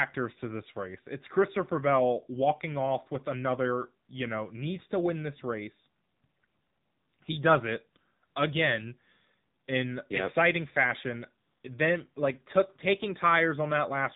factors to this race. It's Christopher Bell walking off with another, you know, needs to win this race. He does it again in yep. exciting fashion. Then like took taking tires on that last